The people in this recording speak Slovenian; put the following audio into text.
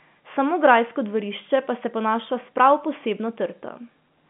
Samo grajsko dvorišče pa se ponaša s prav posebno trto.